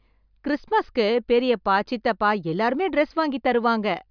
கிறிஸ்மஸ்க்கு பெரியப்பா, சித்தப்பா எல்லாருமே டிரஸ் வாங்கி தருவாங்க.